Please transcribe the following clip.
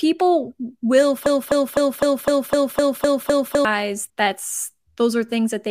people will find realize that's those are things that they